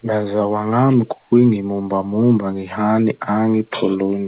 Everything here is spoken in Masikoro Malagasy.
Lazao agnamiko hoe gny mombamomba gny hany agny Polonina?